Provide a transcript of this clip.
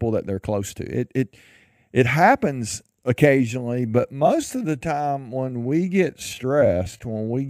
that they're close to? It it it happens occasionally, but most of the time when we get stressed, when we